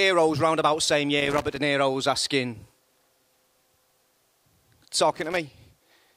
heroes round about same year. Robert De Niro was asking, talking to me.